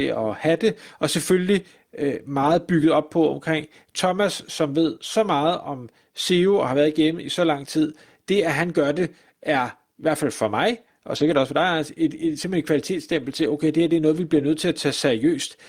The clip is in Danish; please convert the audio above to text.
at have det? Og selvfølgelig, øh, meget bygget op på omkring Thomas, som ved så meget om SEO og har været igennem i så lang tid. Det, at han gør det, er i hvert fald for mig, og sikkert også for dig, Anders, et, et, simpelthen et kvalitetsstempel til, okay, det her det er noget, vi bliver nødt til at tage seriøst,